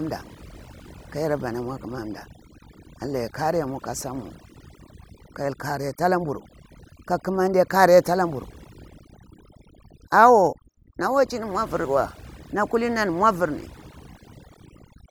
aƙamamda ka yarabbana mau akamamda allah ya kare mu kasam mu ka hyel kare talam buru ka ƙamande kare talamburu awu m waam an mouvirwa na kullini an mouvirni